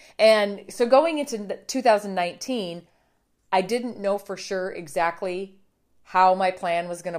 And so going into 2019, I didn't know for sure exactly how my plan was going to